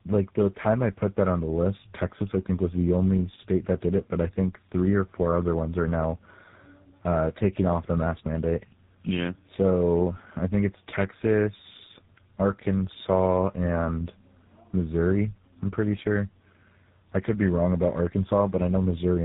like the time I put that on the list, Texas I think was the only state that did it, but I think three or four other ones are now uh, taking off the mask mandate. Yeah. So I think it's Texas, Arkansas, and Missouri. I'm pretty sure. I could be wrong about Arkansas, but I know Missouri